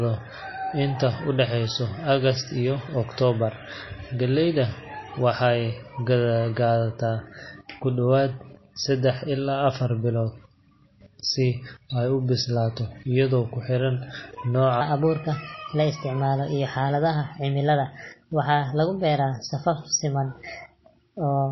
inta u dhaxaysa August iyo October. Galleyda waxay qaadataa ku dhowaad saddex ilaa afar bilood si ay u bislaato iyadoo ku xiran nooca abuurka la isticmaalay iyo xaaladaha cimilada. Waxaa lagu beeraa safaf siman oo